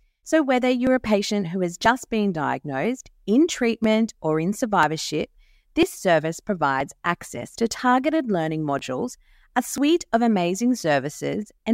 So, whether you're a patient who has just been diagnosed, in treatment, or in survivorship, this service provides access to targeted learning modules, a suite of amazing services, and